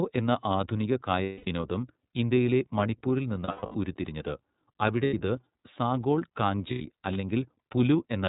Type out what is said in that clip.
എന്ന ആധുനിക കായിക വിനോദം ഇന്ത്യയിലെ മണിപ്പൂരിൽ നിന്നാണ് ഉരുത്തിരിഞ്ഞത്, അവിടെ ഇത് 'സാഗോൾ കാങ്ജെയ്' അല്ലെങ്കിൽ 'പുലു'